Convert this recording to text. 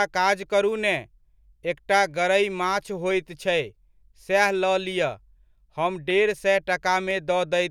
काज करू ने, एकटा गरइ माछ होइत छै सेह लऽ लिअ, हम डेढ़ सए टकामे दऽ दैत